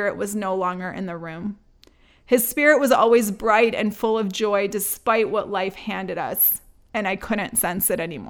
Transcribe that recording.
was no longer in the room. His spirit was always bright and full of joy despite what life handed us, and I couldn't sense it anymore.